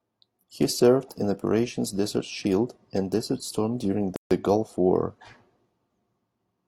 He served in Operations Desert Shield and Desert Storm during the Gulf War.